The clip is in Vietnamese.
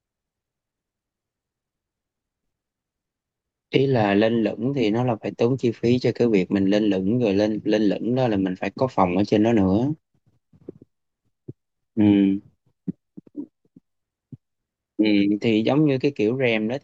ý là lên lửng thì nó là phải tốn chi phí cho cái việc mình lên lửng rồi lên lên lửng đó là mình phải có phòng ở trên đó nữa ừ Ừ, thì giống như cái kiểu rèm đó